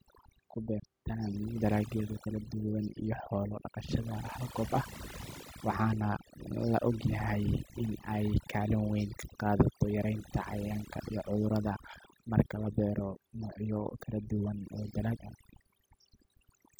ku beertaan dalagyada kala duwan iyo xoolo dhaqashada hal goob ah, waxaana la og yahay in ay kaalin weyn ka qaadato yaraynta cayayaanka iyo cudurrada. Marka la beero noocyo kala duwan oo dalag ah